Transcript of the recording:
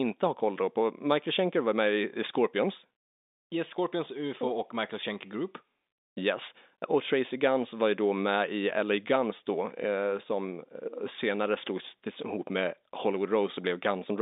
inte har koll då på. Michael Schenker var med i Scorpions. Yes, Scorpions, UFO och Michael Schenker Group. Yes, och Tracy Guns var ju då med i LA Guns då, eh, som eh, senare slogs ihop med Hollywood Rose och blev Guns N'